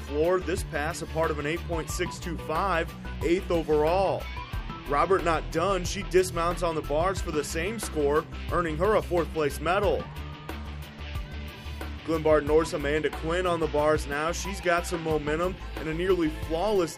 floor this pass, a part of an 8.625, eighth overall. Robert not done, she dismounts on the bars for the same score, earning her a fourth place medal. Glenbard North Amanda Quinn on the bars now. She's got some momentum and a nearly flawless